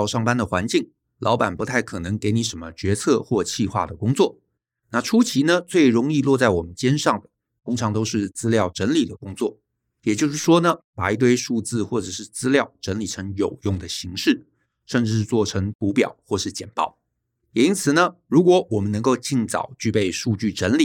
上班的环境，老板不太可能给你什么决策或企划的工作。那初期呢，最容易落在我们肩上的，通常都是资料整理的工作，也就是说呢，把一堆数字或者是资料整理成有用的形式，甚至是做成图表或是简报。也因此呢，如果我们能够尽早具备数据整